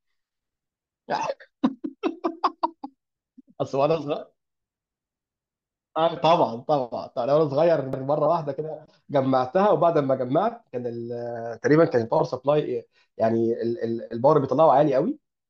يعني اصل وانا صغير آه طبعا طبعا طبعا انا وانا صغير مره واحده كده جمعتها وبعد ما جمعت كان ال- آه، تقريبا كان الباور سبلاي يعني ال- ال- الباور اللي بيطلعه عالي قوي